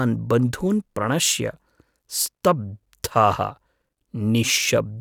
बन्धून् प्रणश्य स्तब्धाः निश्शब्दाः